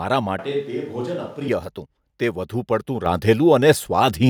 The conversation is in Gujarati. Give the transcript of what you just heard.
મારા માટે તે ભોજન અપ્રિય હતું. તે વધુ પડતું રાંધેલું અને સ્વાદહીન